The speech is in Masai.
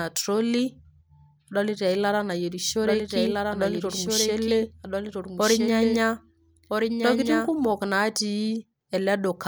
trolley ,adolita eilata nayierishoreki , adolita ormushele, ornyanya , ntokitin kumok natii ele duka.